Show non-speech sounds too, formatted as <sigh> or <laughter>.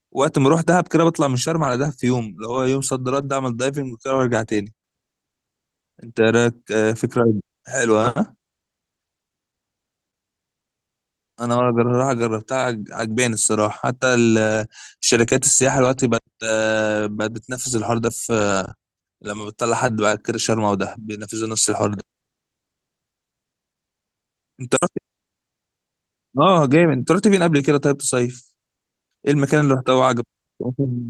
وقت ما اروح دهب كده بطلع من شرم على دهب في يوم اللي هو يوم صد رد اعمل دايفنج وكده وارجع تاني انت إيه رايك آه، فكره حلوه ها انا ولا جر- راح جربتها عج- عجباني الصراحه حتى ال- الشركات السياحه دلوقتي بقت آه، بقت بتنفذ الحوار ده في لما بتطلع حد بعد كده شرم او دهب بينفذوا نفس الحوار ده انت رحت اه جامد انت رحت فين قبل كده طيب تصيف ايه المكان اللي رحته وعجبك <laughs>